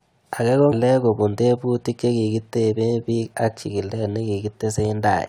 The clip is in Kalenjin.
Ake ko ng'alek kopun tebutik che kikitepee pik ak chig'ilet ne kikitesetai